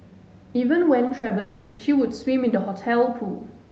even when travelling she would swim in the hotel pool